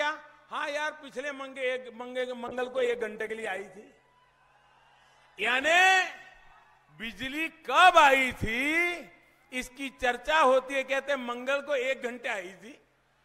क्या हाँ यार पिछले मंगे एक मंगे मंगल को एक घंटे के लिए आई थी यानी बिजली कब आई थी इसकी चर्चा होती है कहते मंगल को एक घंटे आई थी